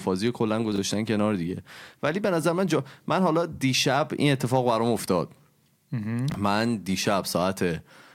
فازی کلا گذاشتن کنار دیگه ولی به نظر من جا... من حالا دیشب این اتفاق برام افتاد من دیشب ساعت